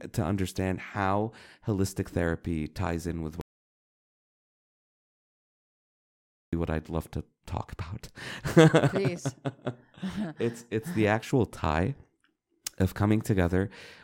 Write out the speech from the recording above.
to understand how holistic therapy ties in with what I'd love to talk about. Please. it's it's the actual tie of coming together